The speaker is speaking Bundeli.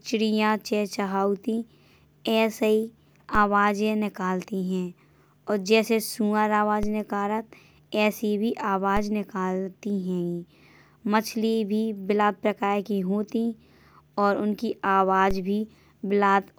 चिड़ियां चहचहाती ऐसैई आवाजें निकालती हैं। और जैसे सुअर आवाज निकालत ऐसे भी आवाजें निकालती हैंगी। मछली भी बिलात प्रकार की होती। और उनकी आवाजें भी बिलात